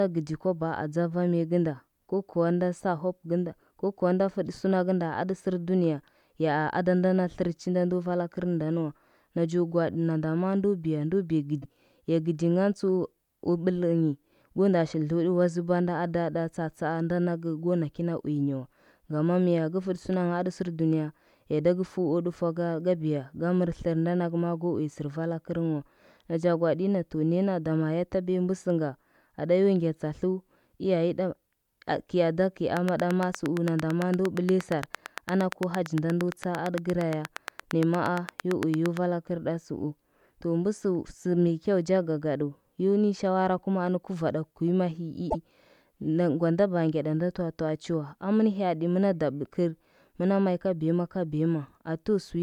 gɚai kwaba atsa vamiya kɚnda, ko kuwa nda sa hope kɚnda, ko kuwa nda fɚtɚ suna kɚnda atɚ sɚr duniya, ya a adanda na tlɚrchi nda ndo vala kɚrnɚndanɚ wa najo gwaɗi nanda ma ndo fa uya ndo biya gɚdi. Ya gɚdi ngan tsu a bɚlɚnyi go nda shil dlutsɚ wazɚba nda ada ɗa tsatsaa nda naga go nda kina uyanyi wa ngama mya ga fɚtɚ sunangha aɗɚ sɚr duniya ya daga feo ɗufaka ka biya ga mɚr thɚr nda nagɚ ma go uya sɚr vala gɚrngh wa naja gwaɗi ya na dama yo tabiya mbɚsɚnga aɗa yonga tsathu iyaye ɗa kɚl adaɗa kɚi amaɗa ma tsu nanda ma ndo bɚliya sar, ana go haji nda ndo tsa atɚ kɚroya, naya man yo uya yo vala kɚrɗa tsɚu to mbɚsɚu sɚ maikya cha gagaɗu yo ni shawara kumo anɚ kuvaɗa kwamahii ii nda ngwanda ba ngyaɗanda tuatua chi wa amɚn hyaɗi mɚna dabɗɚkɚr mɚna mai kabiyama kabiyama ato sɚ wi